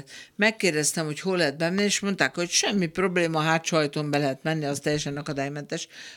Megkérdeztem, hogy hol lehet bemenni, és mondták, hogy semmi probléma, hátsó ajtón be lehet menni, az teljesen akadálymentes.